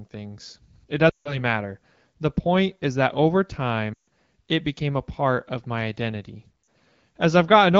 things. It doesn't matter. The point is that over time, it became a part of my identity. As I've gotten